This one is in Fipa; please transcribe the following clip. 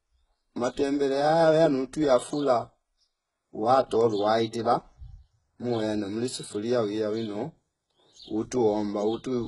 matembele yaya nutwi yafula wato luwaitela muwene mlisufulia uwi ya wino utu omba utu-